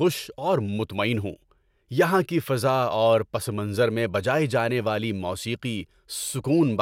اور مطمئن ہوں، یہاں کی فضا اور پس منظر میں بجائی جانے والی موسیقی سکون